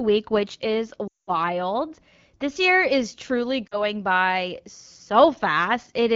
week, which is wild. This year is truly going by so fast, it